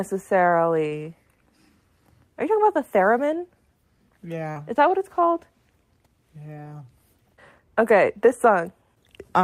necessarily are you talking about the theremin? Yeah. Is that what it's called? Yeah. Okay, this song.